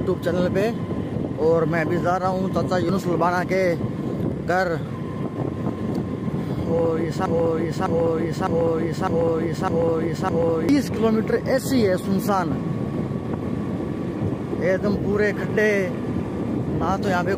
YouTube channel पे और मैं अभी जा रहा हूँ चाचा यूनुस लबाना के घर और ये सामने 30 किलोमीटर ऐसी है सुनसान एकदम पूरे खड्डे ना तो यहाँ पे